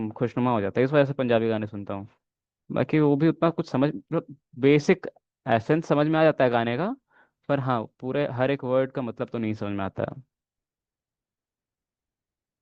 खुशनुमा हो जाता है इस वजह से पंजाबी गाने सुनता हूँ बाकी वो भी उतना कुछ समझ मतलब बेसिक एसेंस समझ में आ जाता है गाने का पर हाँ पूरे हर एक वर्ड का मतलब तो नहीं समझ में आता